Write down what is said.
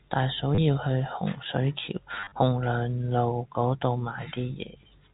大嫂要去洪水橋洪亮路嗰度買啲嘢